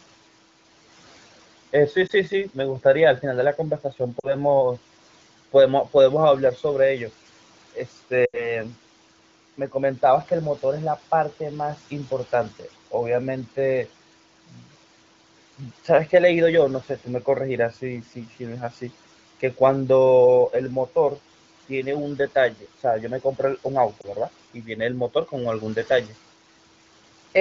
Eh, sí, sí, sí, me gustaría, al final de la conversación podemos, podemos, podemos hablar sobre ello. Este, me comentabas que el motor es la parte más importante. Obviamente. ¿Sabes qué he leído yo? No sé, tú me corregirás si, si, si no es así. Que cuando el motor tiene un detalle, o sea, yo me compré el- un auto, ¿verdad? Y viene el motor con algún detalle.